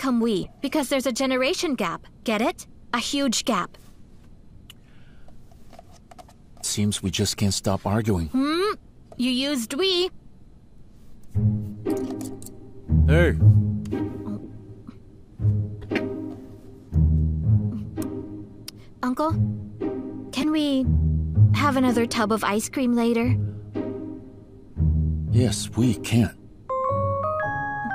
become we, because there's a generation gap. Get it? A huge gap. Seems we just can't stop arguing. Hmm? You used we. Hey. Uncle, can we have another tub of ice cream later? Yes, we can.